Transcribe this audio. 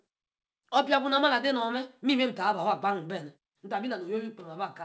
opiabuna ameh. alah. adeno meh. īmímem. tah ba gba hímn beueh. nta bi na-no-ofio-fie. kpem. akah.